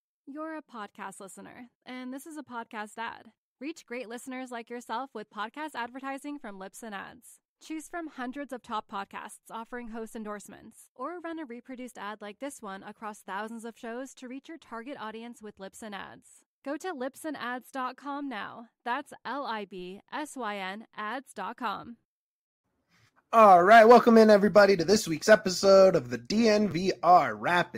a podcast listener, and this is a podcast ad. Reach great listeners like yourself with podcast advertising from Libsyn Ads. Choose from hundreds of top podcasts offering host endorsements, or run a reproduced ad like this one across thousands of shows to reach your target audience with Libsyn Ads. Go to libsynads.com now. That's L I B S Y N ads.com. All right, welcome in everybody to this week's episode of the DNVR Rapids